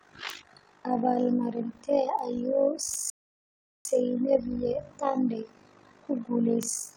Abaalmarintee ayuu sanaipei tande ku guuleystay